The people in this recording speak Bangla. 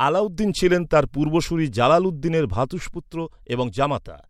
আলাউদ্দিন ছিলেন তার পূর্বসূরি জালালউদ্দিনের ভ্রাতুষ্পুত্র এবং জামাতা।